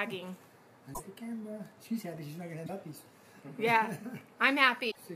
wagging. I the camera. She's happy. She's not gonna have puppies. Yeah, I'm happy.